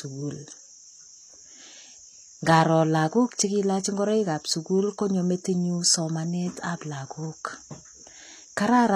sukul. Ngaroo lagook che kiilach ngoroikab sukul konyo metinyun somanetab lagook. Kararan